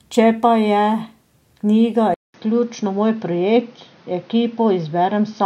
Če pa je knjiga izključno moj projekt, ekipo izberem